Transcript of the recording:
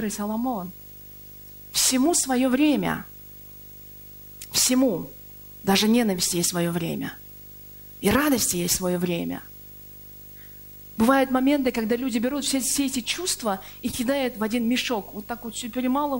Соломон. Всему свое время. Всему. Даже ненависти есть свое время. И радости есть свое время. Бывают моменты, когда люди берут все, все эти чувства и кидают в один мешок. Вот так вот все перемалывают